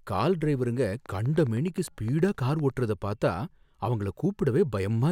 கால் டிரைவருங்க கண்டமேனிக்கு ஸ்பீடா கார் ஓட்றத பாத்தா அவங்களை கூப்பிடவே பயமா